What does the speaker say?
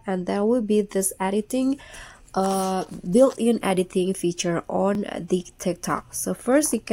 and there will be this editing uh, built-in editing feature on the TikTok. So first you